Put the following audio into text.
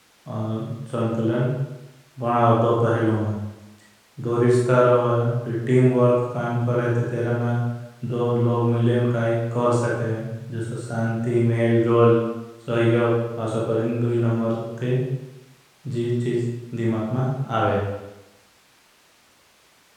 संतुलन बनावें दो पहलूं में रिश्ता होगा फिर टीम वर्क। काम करें ते तेरे में दो लोग मिलें काई कर सकें सांती। मेल जोल सहयोग असो करें दो इन नंबर ते। जीचीज दिमाक में आवें।